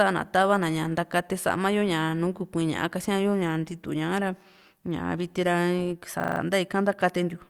sa'ana tavana ñaa takatie saamayo ya nuu kuki'i ña'a kasia yoa tiitu ñaara, ña'a viti ra saata yaka takatiantu.